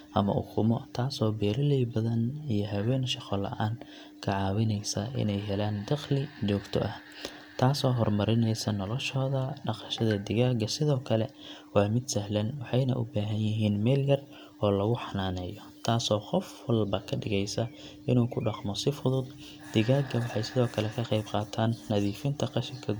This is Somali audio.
ama ukumo taasoo beeraley badan iyo haween shaqo la’aan ka caawinaysa inay helaan dakhli joogto ah taasoo horumarinaysa noloshooda dhaqashada digaaga sidoo kale waa mid sahlan waxayna u baahan yihiin meel yar oo lagu xannaaneeyo taasoo qof walba ka dhigaysa inuu ku dhaqmo si fudud digaaga waxay sidoo kale ka qeyb qaataan nadiifinta qashinka